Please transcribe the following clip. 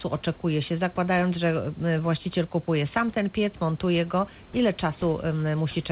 oczekuje się, zakładając, że e, właściciel kupuje sam ten piec, montuje go, ile czasu musi